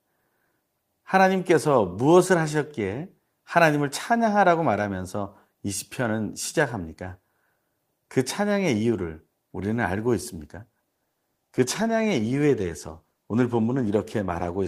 하나님께서 무엇을 하셨기에 하나님을 찬양하라고 말하면서 이 시편은 시작합니까? 그 찬양의 이유를 우리는 알고 있습니까? 그 찬양의 이유에 대해서 오늘 본문은 이렇게 말하고